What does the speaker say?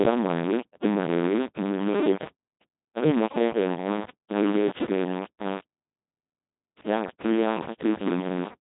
maĩ kuma rũĩ kinya mũgũnda, andũ nĩmakoragwo moeire njĩra ĩno na ĩya ũteithio mũno,